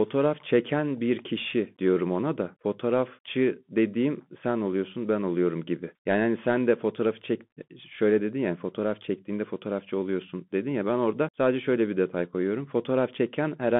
Fotoğraf çeken bir kişi diyorum ona da. Fotoğrafçı dediğim sen oluyorsun ben oluyorum gibi. Yani hani sen de fotoğrafı çek şöyle dedin yani. fotoğraf çektiğinde fotoğrafçı oluyorsun dedin ya ben orada sadece şöyle bir detay koyuyorum. Fotoğraf çeken her